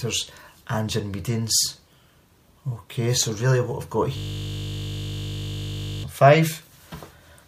and your medians. Okay, so really what we've got here 5.